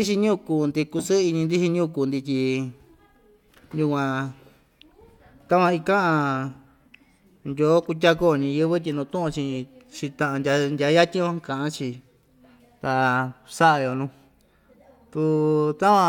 chi'in ñɨvɨ kuu‑ndi kusɨɨ iñi‑ndi chi'in ñɨvɨ kuu‑ndi tyi yukuan takuan ika'an ndyoo kutyakuo ñiyɨ́vɨ tyi nutu'un‑yo chi'in chi'in ta'a ndya ndyatyin‑yo ka'an‑chi ta sa'a‑yo nu tu takuan